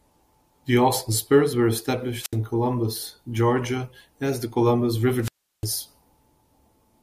The Austin Spurs were established in Columbus, Georgia as the Columbus Riverdragons.